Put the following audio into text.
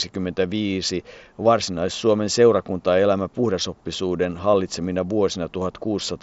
1955 Varsinais-Suomen seurakuntaelämä puhdasoppisuuden hallitsemina vuosina 1600-1808